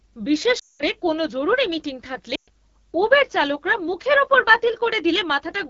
বিশেষ করে কোনও জরুরি মিটিং থাকলে, উবের চালকরা মুখের ওপর বাতিল করে দিলে মাথাটা